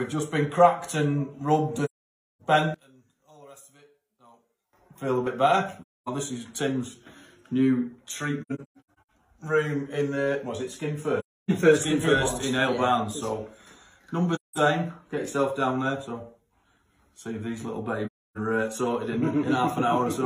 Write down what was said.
we've just been cracked and rubbed bent and all the rest of it. So feel a bit better. this is Tim's new treatment room in the, uh, was it Skin First? First. Skin, skin First, in Ale yeah. So numbers same, get yourself down there. So see if these little babies are uh, sorted in, in half an hour or